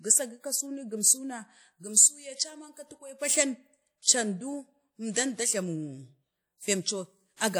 gu sagi kason ne gumsa na gumsu ye caman ata kwayan pajlon candu, əmdan, əmdan jlama feem co a